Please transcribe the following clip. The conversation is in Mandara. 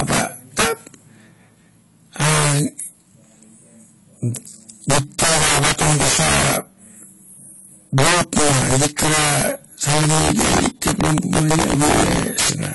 va akap a git te ra vaton ke sa vot ma gi ta ra salim nge gi a gi te poro bu mani a evoi me sana.